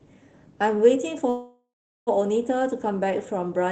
I am waiting for Oneta to come back from Brani